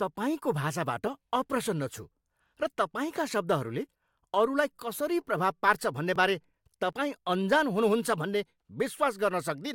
तपाईँको भाषाबाट अप्रसन्न छु र तपाईँका शब्दहरूले अरूलाई कसरी प्रभाव पार्छ भन्नेबारे तपाईँ अनजान हुनुहुन्छ भन्ने विश्वास गर्न सक्दिनँ।